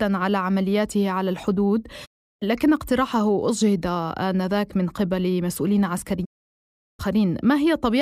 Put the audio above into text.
على عملياته على الحدود لكن اقتراحه أجهد آنذاك من قبل مسؤولين عسكريين آخرين ما هي طبيعة